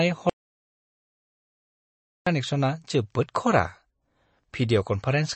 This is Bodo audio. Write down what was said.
कानेक्सनआ जोबोद खरा। भिडिअ'-कन्फारेन्स